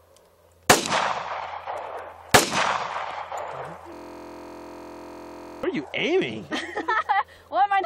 Where are you aiming? what, am I